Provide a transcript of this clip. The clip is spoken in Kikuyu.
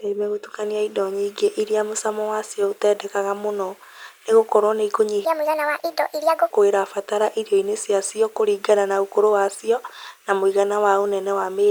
wĩtheme gutũkania indo nyingĩ iria mũcamo wacio ũtendekaga mũno , nĩgũkorwo nĩikũnyihia mũigana wa indo iria ngũkũ irabatara irio-inĩ ciacio kũringana na ũkũrũ wacio na mũigana wa ũnene wa mĩĩrĩ